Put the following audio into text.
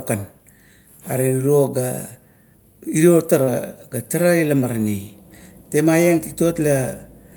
karukan. Are titot ga irio tara gat, tara ila marani. Temaieng titot la,